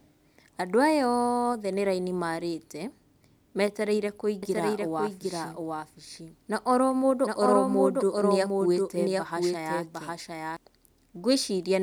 andũ aya othe nĩ raini maarĩte, metereire kũingĩra wabici. Na oro mũndũ oro mũndũ nĩakuĩte bahaca yake, ngwĩciria